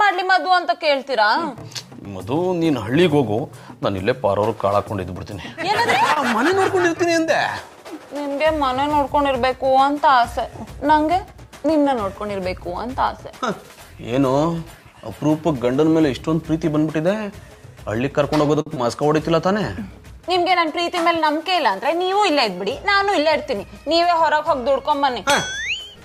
ಮಾಡ್ಲಿ ಮಧು ಅಂತ ಕೇಳ್ತೀರಾ ಮಧು ನೀನು ಹಳ್ಳಿಗೆ ಹೋಗು ನಾನು ಇಲ್ಲೇ ಪಾರೋರ್ ಕಾಳಾಕೊಂಡಿದ್ ಬಿಡ್ತೀನಿ ಮನೆ ನೋಡ್ಕೊಂಡಿರ್ತೀನಿ ಅಂದೆ ನಿಮ್ಗೆ ಮನೆ ನೋಡ್ಕೊಂಡಿರ್ಬೇಕು ಅಂತ ಆಸೆ ನಂಗೆ ನಿನ್ನ ನೋಡ್ಕೊಂಡಿರ್ಬೇಕು ಅಂತ ಆಸೆ ಏನು ಅಪರೂಪಕ್ಕೆ ಗಂಡನ ಮೇಲೆ ಇಷ್ಟೊಂದು ಪ್ರೀತಿ ಬಂದ್ಬಿಟ್ಟಿದೆ ಹಳ್ಳಿಗೆ ಕರ್ಕೊಂಡು ಹೋಗೋದಕ್ಕೆ ಮಾಸ್ಕ ಹೊಡಿತಿಲ್ಲ ತಾನೇ ನಿಮ್ಗೆ ನನ್ನ ಪ್ರೀತಿ ಮೇಲೆ ನಂಬಿಕೆ ಇಲ್ಲ ಅಂದ್ರೆ ನೀವು ಇಲ್ಲೇ ಇದ್ಬಿಡಿ ನಾನು ಇಲ್ಲೇ ಇರ್ತೀನಿ ನೀವೇ ಹೊರಗೆ ಹೋಗಿ ದುಡ್ಕೊಂಬನ್ನಿ